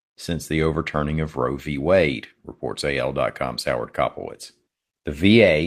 since the overturning of Roe v. Wade, reports AL.com's Howard Koplowitz. The VA